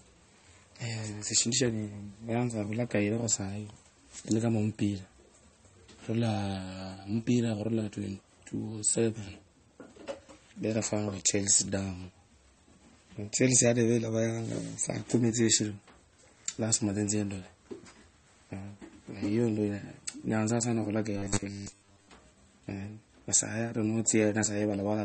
shindu sheyanzanga khulakayirakho sai, shindukama umipira, khurulaa, khurulaa, two utwo woseven, embere fan wa chelsea damu. Chelsea ata uve ilavayanza saa kumi tsie shiru, lazima tsa etsie endolee, sayi ata nutsia yene volavolonga